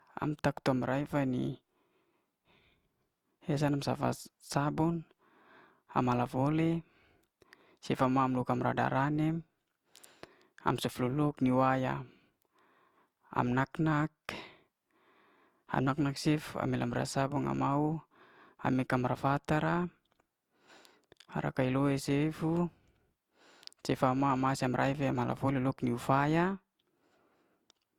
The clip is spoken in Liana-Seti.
Am tak'tak ra'efa ni hesan sa safas sabun am mala fo'le sefa mau roka ma radar lae ne am sok'sok lo nik waya am nak- nak. am nak- nak cef am mbra ma sabun am mau ame kam'ra fata ra are ka'loi sifu sefa ma, ma raife mala foly lok ni faya